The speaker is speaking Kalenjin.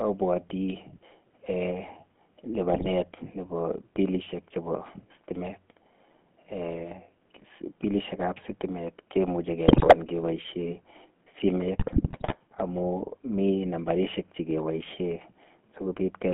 obwotii eeh libanet neboo bilishek cheboo sitimet, eeh bilishekab sitimet kimuche keboishen simoit amun mii nambarishek chekeboishen sikobiit